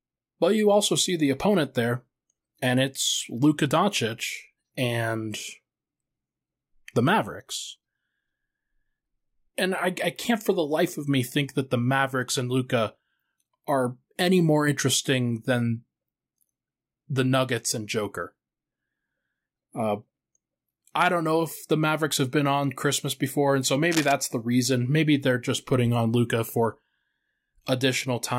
but you also see the opponent there, and it's Luka Doncic and the Mavericks. And I, I can't for the life of me think that the Mavericks and Luka are any more interesting than the Nuggets and Joker. Uh, I don't know if the Mavericks have been on Christmas before, and so maybe that's the reason. Maybe they're just putting on Luka for additional time,